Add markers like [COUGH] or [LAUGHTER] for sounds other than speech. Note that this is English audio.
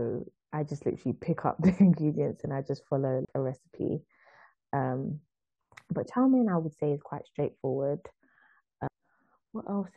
I just literally pick up [LAUGHS] the ingredients and I just follow a recipe. Um, but chow mein I would say is quite straightforward. what else